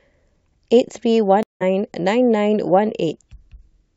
eight three one nine nine nine one eight